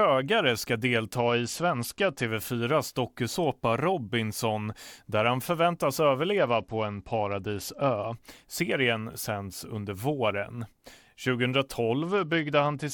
krögare ska delta i svenska TV4s dokusåpa Robinson där han förväntas överleva på en paradisö. Serien sänds under våren. 2012 byggde han